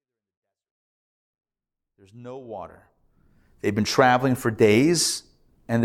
say they're in the desert. There's no water. They've been traveling for days, and